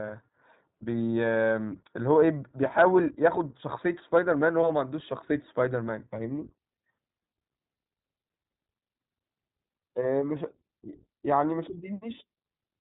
بي آه، اللي هو ايه بيحاول ياخد شخصية سبايدر مان وهو ما عندوش شخصية سبايدر مان فاهمني آه، مش يعني ما شدنيش